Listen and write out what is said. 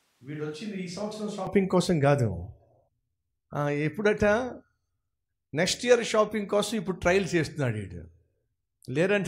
వీడు వచ్చింది ఈ సంవత్సరం షాపింగ్ కోసం కాదు ఎప్పుడట నెక్స్ట్ ఇయర్ షాపింగ్ కోసం ఇప్పుడు ట్రయల్ చేస్తున్నాడు వీడు లేరంటారు